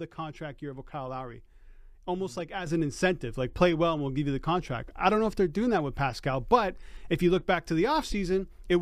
the contract year over Kyle Lowry. Almost like as an incentive, like play well and we'll give you the contract. I don't know if they're doing that with Pascal, but if you look back to the offseason, it